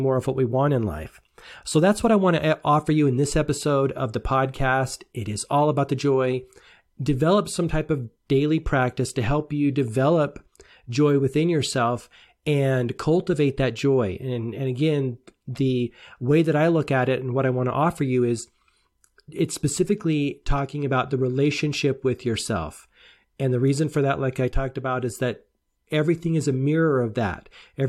more of what we want in life. So that's what I want to eh, offer you in this episode of the podcast. It is all about the joy. Develop some type of daily practice to help you develop joy within yourself and cultivate that joy. And, and again, the way that I look at it and what I want to offer you is it's specifically talking about the relationship with yourself. And the reason for that, like I talked about, is that Everything is a mirror of that.